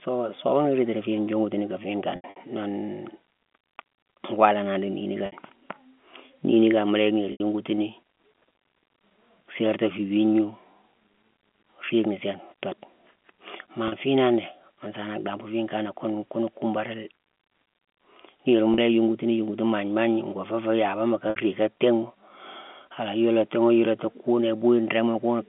sooba nnhéérine rééti fiine njongutini fiine kane, nunee ngwalanani di niini kane. Niini kane, mu la yick niir yongutini, séérta fu iwigna, riigni sééne, thoode. Maa fiinangh né, mu saana dhambu fine kanack ghune ghune kumbaranini. Niirma mu yick a yongutini yongutini maane maani. Ngo fééfo yaabama kaa riig ka thinghma. A la yoolatinghi yoolata ghuna ibuyi ringhma kune